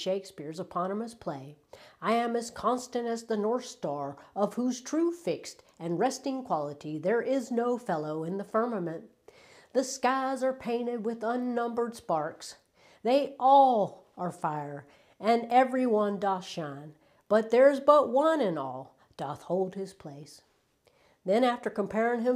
Shakespeare's eponymous play, I am as constant as the North Star, of whose true fixed and resting quality there is no fellow in the firmament. The skies are painted with unnumbered sparks. They all are fire, and every one doth shine, but there's but one in all doth hold his place. Then, after comparing